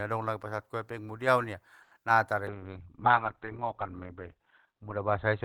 ia! Adong langa i pasahat ko epengmu diau! Ning ia, na mangan pe ngokan meiba i, mula bahasa